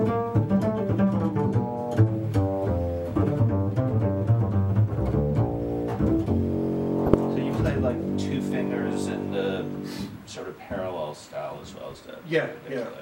like two fingers and uh, sort of parallel style as well as the yeah the yeah life.